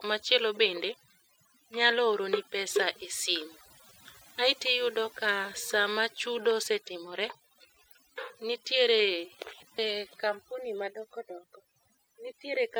machielo bende nyalo oroni pesa e simo. Aeto iyudo ka sama chudo osetimore nitiere kampuni madongodongo nitiere